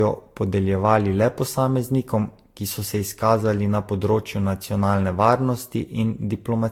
jo podeljevali le posameznikom, ki so se izkazali na področju nacionalne varnosti in